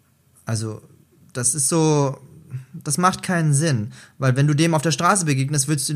Also, das ist so, das macht keinen Sinn, weil wenn du dem auf der Straße begegnest, willst du